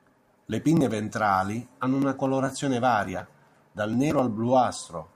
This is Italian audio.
Le pinne ventrali hanno una colorazione varia: dal nero al bluastro,